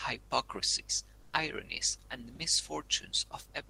hypocrisies, ironies and misfortunes of